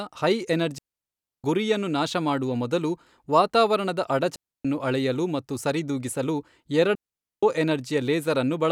high energy ಗುರಿಯನ್ನು ನಾಶಮಾಡುವ ಮೊದಲು ವಾತಾವರಣದ ಅಡಚಣೆಯನ್ನು ಅಳೆಯಲು ಮತ್ತು ಸರಿದೂಗಿಸಲು ಎರಡನೇ ಎನರ್ಜಿಯ ಲೇಸರ್ ಅನ್ನು